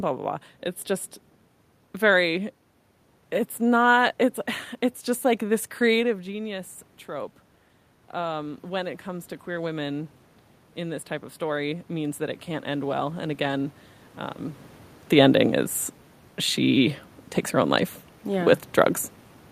blah blah blah it's just very it's not it's it's just like this creative genius trope um, when it comes to queer women in this type of story means that it can't end well. And again, um, the ending is she takes her own life yeah. with drugs.